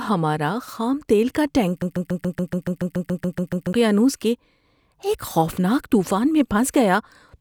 ہمارا خام تیل کا ٹینکر اوقیانوس کے ایک خوفناک طوفان میں پھنس گیا